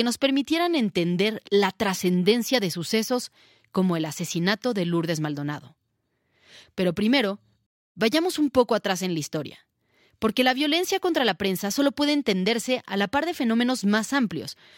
nos permitieran entender la trascendencia de sucesos como el asesinato de Lourdes Maldonado. Pero primero, vayamos un poco atrás en la historia, porque la violencia contra la prensa solo puede entenderse a la par de fenómenos más amplios,